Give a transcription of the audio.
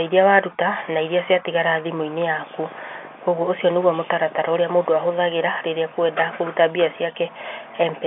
iria waruta na iria ciatigara thimũ-inĩ yaku. Kwoguo ũcio nĩguo mũtaratara ũrĩa mũndũ ahũthagĩra rĩrĩa akwenda kũruta mbeca ciake